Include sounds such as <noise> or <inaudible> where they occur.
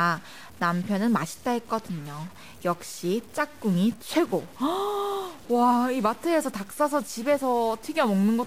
남편은 맛있다 했거든요. 역시 짝꿍이 최고. <gasps> 와, 이 마트에서 닭 사서 집에서 튀겨 먹는